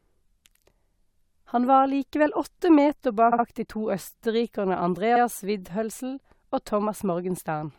Han var likevel åtte meter bak de to østerrikerne Andreas Widhölzl og Thomas Morgenstern.